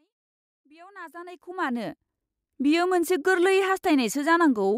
बेयाव नाजानायखौ मानो, बेयो मोनसे गोरलै हास्थायनायसो जानांगौ!